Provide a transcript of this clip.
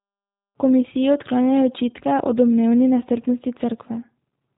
V komisiji odklanjajo očitke o domnevni nestrpnosti Cerkve.